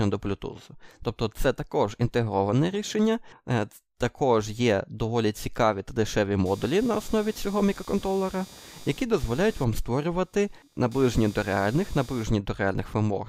до Bluetooth. Тобто це також інтегроване рішення. Е, також є доволі цікаві та дешеві модулі на основі цього мікроконтролера, які дозволяють вам створювати наближені до реальних, наближені до реальних вимог